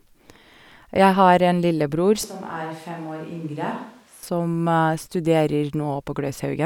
Jeg har en lillebror som er fem år yngre, som studerer nå på Gløshaugen.